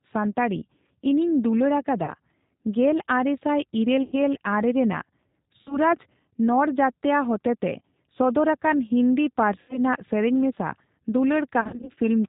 ᱥᱟᱱᱛᱟᱲᱤᱺ ᱤᱧᱤᱧ ᱫᱩᱞᱟᱹᱲ ᱟᱠᱟᱫᱟ ᱜᱮᱞᱟᱨᱮᱥᱟᱭ ᱤᱨᱟᱹᱞ ᱜᱮᱞ ᱟᱨᱮ ᱨᱮᱱᱟᱜ ᱥᱩᱨᱟᱡᱽ ᱱᱚᱲᱡᱟᱛᱭᱟ ᱦᱚᱛᱮᱛᱮ ᱥᱚᱫᱚᱨ ᱟᱠᱟᱱ ᱦᱤᱸᱫᱤ ᱯᱟᱹᱨᱥᱤ ᱨᱮᱱᱟᱜ ᱥᱮᱨᱮᱧ ᱢᱮᱥᱟ ᱫᱩᱞᱟᱹᱲ ᱠᱟᱹᱦᱱᱤ ᱯᱷᱤᱞᱢ